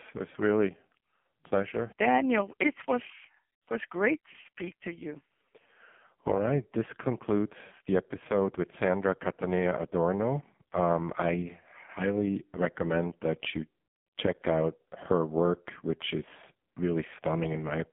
was really pleasure. Daniel, it was was great to speak to you. All right, this concludes the episode with Sandra Cattaneo Adorno. Um, I highly recommend that you check out her work, which is really stunning in my